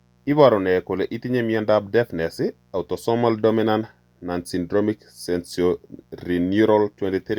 Iporu ne kole itinye miondap Deafness, autosomal dominant nonsyndromic sensorineural 23?